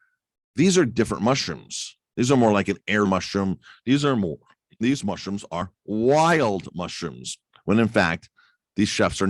these are different mushrooms. These are more like an heirloom mushroom. These are more, these mushrooms are wild mushrooms. When in fact, these chefs are